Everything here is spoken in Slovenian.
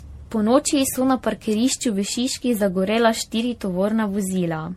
Ponoči so na parkirišču v Šiški zagorela štiri tovorna vozila.